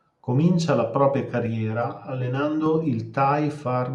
Comincia la propria carriera allenando il Thai Farmers